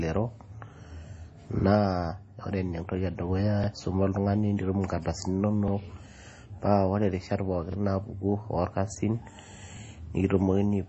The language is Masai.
naa ore entoki edukuya naa isuma oltung'ani nitum inkardasini inonok paa ore irishat pookin naapuku orkasin nikitumokini